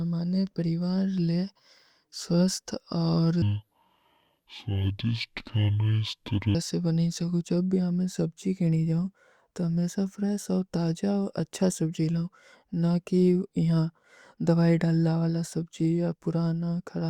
ଆମାନେ ପରିଵାର ଲେ ସ୍ଵସ୍ତ ଔର ସ୍ଵାଧିସ୍ଟ ଖାନା ଇସ ତରହ ସେ ବନୀ ସକୁ। ଜବ ଭୀ ହମେଂ ସବଜୀ କେ ଲିଏ ଜାଓଂ, ତୋ ହମେଂ ସବ ଫ୍ରେସ ଔର ତାଜା ଔର ଅଚ୍ଛା ସବଜୀ ଲାଓଂ। ନା କି ଯହାଂ ଦଵାଈ ଡାଲା ଵାଲା ସବଜୀ ଯା ପୁରାନା, ଖରାପ